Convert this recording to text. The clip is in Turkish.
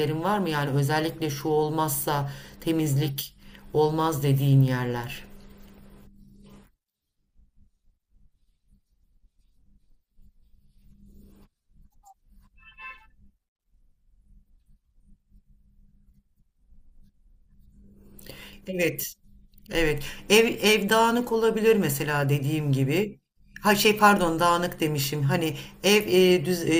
var mı? Yani özellikle şu olmazsa temizlik olmaz dediğin yerler. Evet. Evet. Ev, ev dağınık olabilir mesela dediğim gibi. Ha şey pardon dağınık demişim. Hani ev e, düz